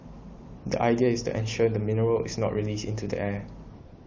the idea is to ensure the mineral is not released into the air